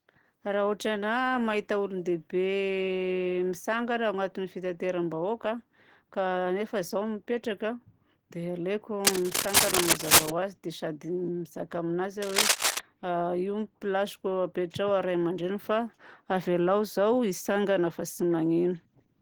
Raha ôtranahy mahita olon-dehibe mitsangana agnatin'ny fitateram-bahoaka, ka nefa zaho mipetraka dia aleoko mitsangana mazava ho azy dia sady mizaka aminazy aho hoe io ny place-ko ipetraho ray aman-dreny fa avelao zaho hitsangana fa tsy maninona.